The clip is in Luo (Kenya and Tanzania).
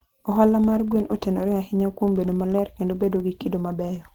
Ohala mar gwen otenore ahinya kuom bedo maler kendo bedo gi kido mabeyo.